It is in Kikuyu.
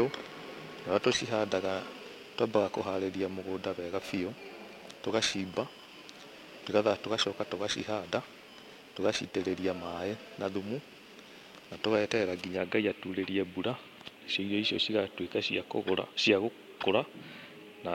na ũrĩa tũcihanda twambaga kũharĩria mũgũnda wega biũ. Tũgacimba, nĩgetha tũgacoka tũgacihanda, tũgacitĩrĩria maaĩ, na thumu, na tũgeterera nginya Ngai aturĩrie mbura, irio icio cigatuĩka cia kũgũra, cia gũkũra, na